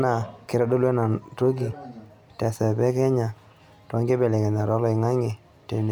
naa keitodolu enanotoki te saape e Kenya toonkibelekenyat oloing'ang'e tenebo